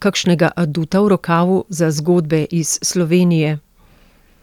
kakšnega aduta v rokavu za zgodbe iz Slovenije?